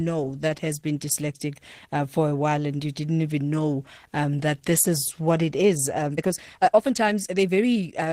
know that has been dyslexic uh, for a while and you didn't even know um, that this is what it is. Um, because uh, oftentimes they're very uh,